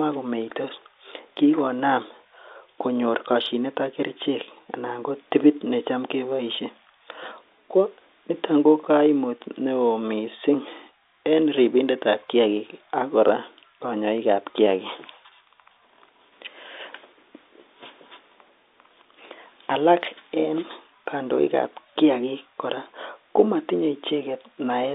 makomeitos kikonam konyor kosyinet ak kerichek anan ko tibit necham keboisien ko niton ko koimut neoo missing en ribindet ab kiagik ak kora konyoik ab kiagik . alak en kandoik ab kiagik kora komotinye icheket naet